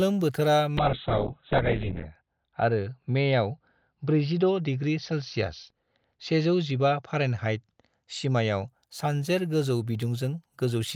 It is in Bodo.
गोलोम बोथोरा मार्चआव जागायजेनो, आरो मेआव 46 डिग्री सेल्सियास (115 फारेनहाइट) सिमायाव सानजेर गोजौ बिदुंजों गोजौसिन